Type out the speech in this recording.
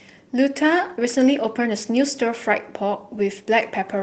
Luetta recently opened as new Stir Fried Pork with Black Pepper